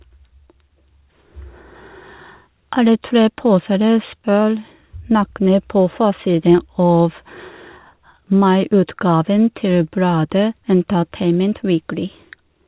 Alle tre poserer splitter nakne på forsiden av maiutgaven til bladet Entertainment Weekly.